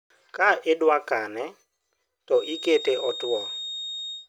ka idwakane to ikete otuo